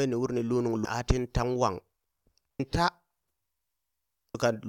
ni ur ni lu nuŋ a tin tan wang, inta ka